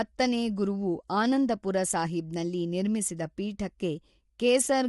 ಹತ್ತನೇ ಗುರುವು ಆನಂದಪುರ ಸಾಹಿಬ್‌ನಲ್ಲಿ ನಿರ್ಮಿಸಿದ ಪೀಠಕ್ಕೆ ಕೇಸರ್‌